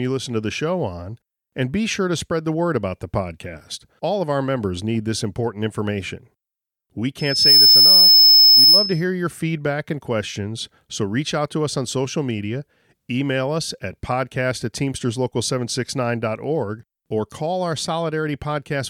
you listen to the show on, and be sure to spread the word about the podcast. All of our members need this important information. We can't say this enough. We'd love to hear your feedback and questions, so reach out to us on social media Email us at podcast at teamsterslocal769.org or call our Solidarity Podcast